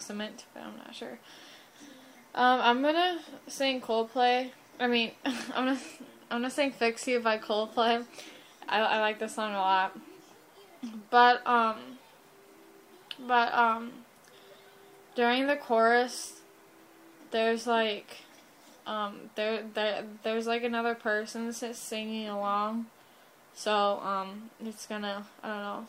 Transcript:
approximate, but I'm not sure. Um, I'm gonna sing Coldplay. I mean, I'm gonna I'm gonna sing "Fix You" by Coldplay. I I like this song a lot. But um, but um, during the chorus, there's like um there there there's like another person singing along. So um it's gonna I don't know